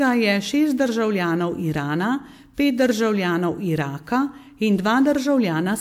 je šest državljanov Irana, pet državljanov Iraka in dva državljana